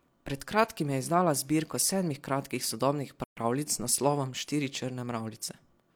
Pred kratkim je izdala zbirko sedmih kratkih sodobnih pravljic z naslovom Štiri črne mravljice.